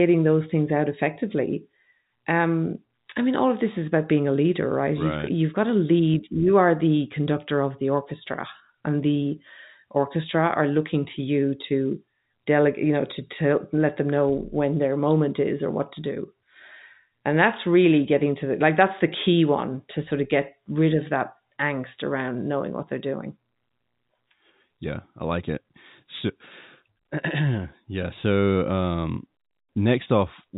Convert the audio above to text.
those things out effectively. Um, I mean, all of this is about being a leader, right? right. You've, got, you've got to lead. You are the conductor of the orchestra, and the orchestra are looking to you to delegate, you know, to, to let them know when their moment is or what to do. And that's really getting to the, like, that's the key one to sort of get rid of that angst around knowing what they're doing. Yeah, I like it. So, yeah, so um, next off,